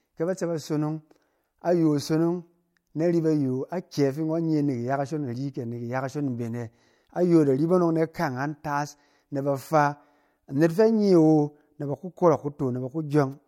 Ka ba tse ba sonong, ayong sonong na rip ayong akyɛ? Fi ngɔn nye nɛk iya kashon ari kɛ iya kashon mben ɛ? Ayong da rip anɔng, na kaangan tas na ba fa, anet ɔng fɛ a nye wo, na ba ku kɔrɔk kuto, na ba gyɔng.